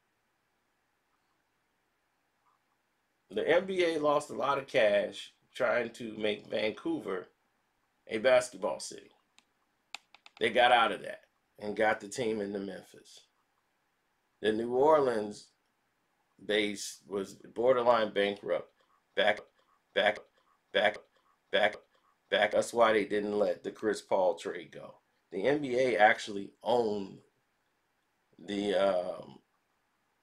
the NBA lost a lot of cash trying to make Vancouver a basketball city. They got out of that and got the team into Memphis. The New Orleans base was borderline bankrupt back that's why they didn't let the Chris Paul trade go. The NBA actually owned the um,